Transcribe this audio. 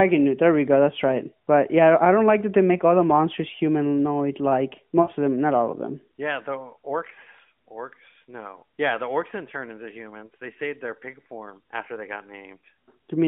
Dragon newt, there we go, that's right. But yeah, I don't like that they make all the monsters humanoid like. Most of them, not all of them. Yeah, the orcs orcs? No. Yeah, the orcs didn't turn into humans. They saved their pig form after they got named. You mean